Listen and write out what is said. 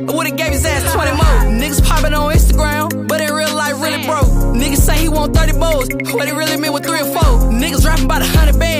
would've gave his ass 20 more. Niggas popping on Instagram, but in real life, really broke. Niggas say he want 30 bows, what he really meant with three or four. Niggas rapping about 100 bands,